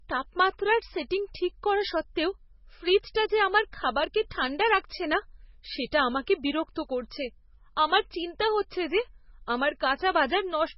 তাপমাত্রার সেটিং ঠিক করা সত্ত্বেও ফ্রিজটা যে আমার খাবারকে ঠাণ্ডা রাখছে না সেটা আমাকে বিরক্ত করছে। আমার চিন্তা হচ্ছে যে আমার কাঁচা বাজার নষ্ট